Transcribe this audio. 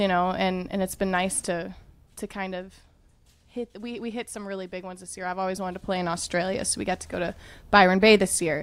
you know, and and it's been nice to to kind of hit. We we hit some really big ones this year. I've always wanted to play in Australia, so we got to go to Byron Bay this year.